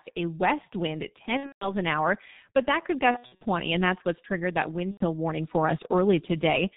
a west wind at 10 miles an hour, but that could gust to 20, and that's what's triggered that wind chill warning for us early today.